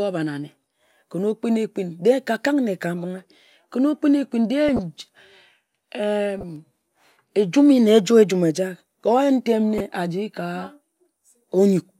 obana-ne. Kǝn okpin ekpin, ka kak nne ka mbinghe kǝn okpin-ekpin, de-e ejum nne eem ejoi egum eja. Oyen ntem nne ari ka onyuk,